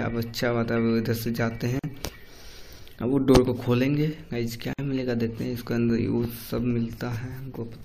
अब अच्छा बात है अब इधर से जाते हैं अब वो डोर को खोलेंगे गाइस क्या मिलेगा देखते हैं इसके अंदर वो सब मिलता है हमको पता